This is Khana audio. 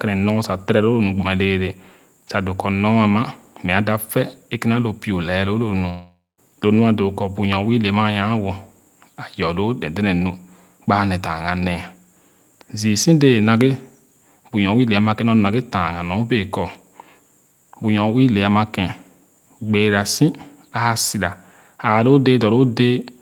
kwene ɔn tere loo lo nu sa buma lɛɛlɛ sa doo kɔ ɔn ama mɛ ada fɛ kina lo pie lɛɛloo lo nu lo nɔa doo kɔ bu nyoue ile ama ayanwo a yor loo mɛ denee nu gbaa nee tanga nee zü si dɛɛ naghe bu nyoue ile ima ken nu alu naghe tange nee nu bee kɔ buu nyoue ole ama ken gbeera si a sira aaloo dɛɛ dɔ loo dɛɛ